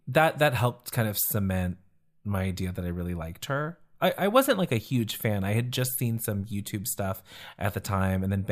that that helped kind of cement my idea that i really liked her I, I wasn't like a huge fan. I had just seen some YouTube stuff at the time, and then